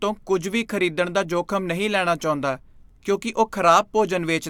ਤੋਂ ਕੁਝ ਵੀ ਖਰੀਦਣ ਦਾ ਜੋਖਮ ਨਹੀਂ ਲੈਣਾ ਚਾਹੁੰਦਾ ਕਿਉਂਕਿ ਉਹ ਖਰਾਬ ਭੋਜਨ ਵੇਚਦੇ